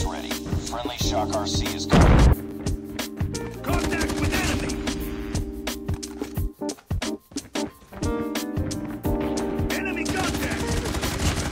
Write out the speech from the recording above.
ready. Friendly Shock RC is coming. Contact with enemy! Enemy contact!